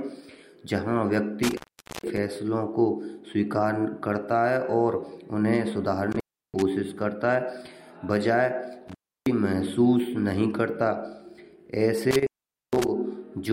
जहाँ व्यक्ति फैसलों को स्वीकार करता है और उन्हें सुधारने कोशिश करता है बजाय महसूस नहीं करता। ऐसा लोग जो